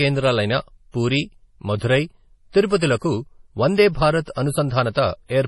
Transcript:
కేంద్రాలైన పూరి, మధురై, తిరుపతిలకు వందే భారత్ అనుంసధానత